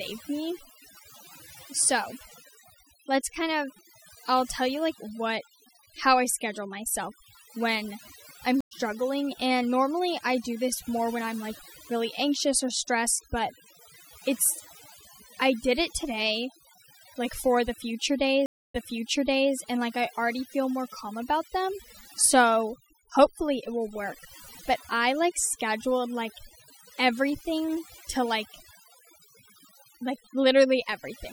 save me. So, let's kind of I'll tell you like what how I schedule myself when I'm struggling. And normally I do this more when I'm like really anxious or stressed, but it's, I did it today, like for the future days, and like I already feel more calm about them. So hopefully it will work. But I like scheduled like everything to like, like literally everything.